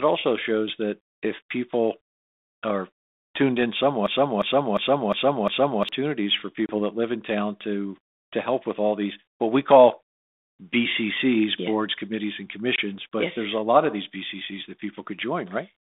it also shows that if people are tuned in somewhat opportunities for people that live in town to, to help with all these, what we call BCCs, yeah. boards, committees, and commissions, but yes. there's a lot of these BCCs that people could join, right?